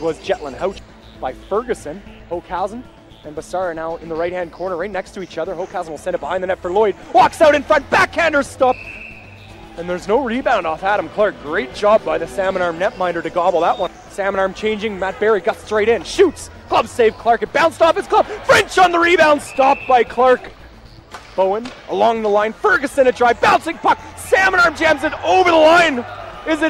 was Jetlin Houch by Ferguson. Hokhausen and Basara now in the right-hand corner, right next to each other. Hokazan will send it behind the net for Lloyd. Walks out in front, backhander stop. And there's no rebound off Adam Clark. Great job by the Salmon Arm netminder to gobble that one. Salmon Arm changing. Matt Barry got straight in. Shoots. Club save Clark. It bounced off his club. French on the rebound. Stopped by Clark. Bowen along the line. Ferguson a drive. Bouncing puck. Salmon Arm jams it over the line. Is it